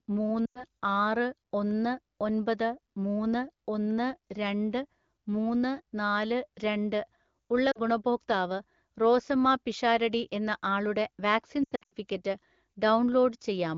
മൂന്ന് ആറ് ഒന്ന് ഒൻപത് മൂന്ന് ഒന്ന് രണ്ട് മൂന്ന് നാല് രണ്ട്, ഉള്ള ഗുണഭോക്താവ് റോസമ്മ പിഷാരടി എന്ന ആളുടെ വാക്‌സിൻ സർട്ടിഫിക്കറ്റ് ഡൗൺലോഡ് ചെയ്യാമോ?